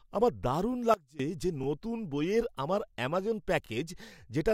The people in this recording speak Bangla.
আমার দারুণ লাগছে যে নতুন বইয়ের আমার অ্যামাজন প্যাকেজ, যেটার